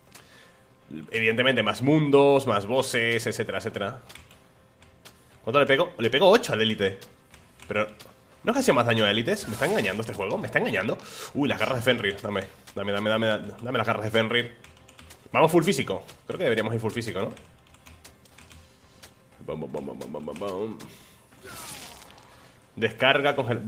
Evidentemente más mundos, más voces, etcétera, etcétera ¿Cuánto le pego? Le pego 8 al élite Pero... ¿No es que hacía más daño a élites? ¿Me está engañando este juego? ¿Me está engañando? Uy, las garras de Fenrir, dame Dame, dame, dame, dame las garras de Fenrir Vamos full físico Creo que deberíamos ir full físico, ¿no? Descarga con